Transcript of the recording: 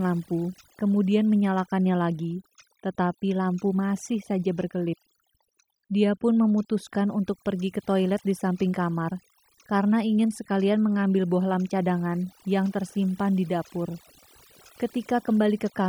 lampu, kemudian menyalakannya lagi, tetapi lampu masih saja berkelip. Dia pun memutuskan untuk pergi ke toilet di samping kamar karena ingin sekalian mengambil bohlam cadangan yang tersimpan di dapur. Ketika kembali ke